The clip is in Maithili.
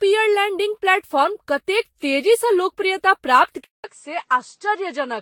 पीयर लैंडिंग प्लेटफॉर्म कतेक तेजीसँ लोकप्रियता प्राप्त कयलक से आश्चर्यजनक